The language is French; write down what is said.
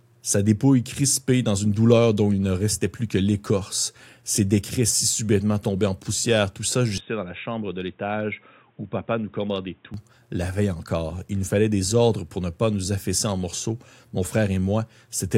Sa dépouille crispée dans une douleur dont il ne restait plus que l'écorce, ses décrets si subitement tombés en poussière, tout ça sais, dans la chambre de l'étage où papa nous commandait tout la veille encore. Il nous fallait des ordres pour ne pas nous affaisser en morceaux. Mon frère et moi, c'était